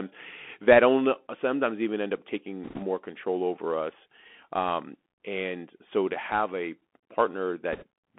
that only sometimes even end up taking more control over us. Um, and so to have a partner that